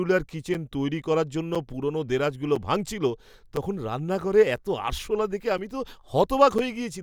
Kitchen তৈরি করার জন্য পুরোনো দেরাজগুলো ভাঙছিল, তখন রান্নাঘরে এত আরশোলা দেখে আমি তো হতবাক হয়ে গিয়েছিলাম।